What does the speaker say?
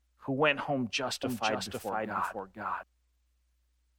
who went home justified before God.